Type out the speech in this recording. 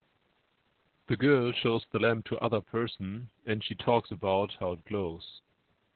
The girl shows the lamp to other person and she talks about how it glows